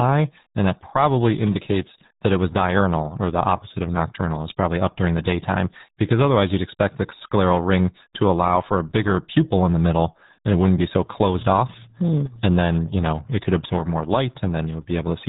eye, and that probably indicates that it was diurnal or the opposite of nocturnal. It was probably up during the daytime, because otherwise you'd expect the scleral ring to allow for a bigger pupil in the middle and it wouldn't be so closed off. Hmm. And then, you know, it could absorb more light and then you would be able to see